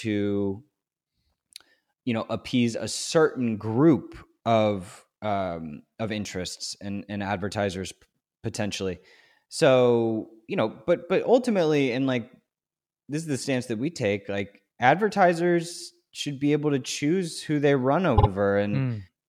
to you know appease a certain group of um, of interests and and advertisers potentially so you know but but ultimately and like this is the stance that we take. Like advertisers should be able to choose who they run over, and mm.